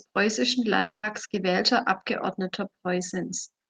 Preußischen Landtags gewählter Abgeordneter Preußens.